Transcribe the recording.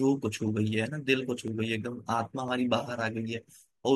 रूह को छू गई है ना दिल को छू गई है एकदम आत्मा हमारी बाहर आ गई है और